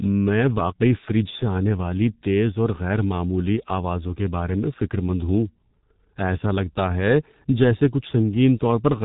میں واقعی فریج سے آنے والی تیز اور غیر معمولی آوازوں کے بارے میں فکر مند ہوں، ایسا لگتا ہے جیسے کچھ سنگین طور پر